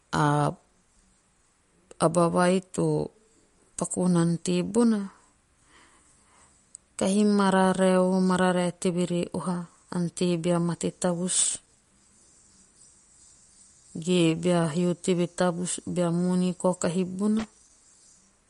a aba vai to paku vonana tebona. kahi mararae u o mararae teve re oha ante bea mate tavus. ge bea hio teve tavus. bea moni kaokahi